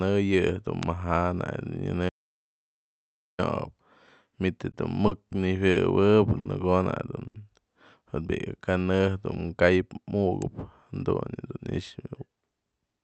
yë jedun maja'a na'ak dun nënëm myob myd du mëk nyjëwë'ëwep në ko'o bi'i kanë dun ka'ayëp uka'ap dun yë yxë.